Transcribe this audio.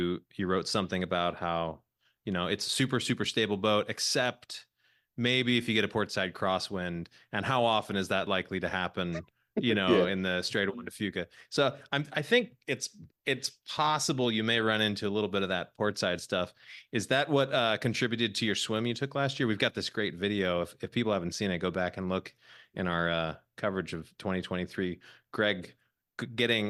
you wrote something about how you know it's a super super stable boat, except maybe if you get a port side crosswind, and how often is that likely to happen? you know, yeah. in the Strait Juan de Fuca. So I'm I think it's it's possible you may run into a little bit of that port side stuff. Is that what uh, contributed to your swim you took last year? We've got this great video. If if people haven't seen it, go back and look in our uh, coverage of 2023. Greg getting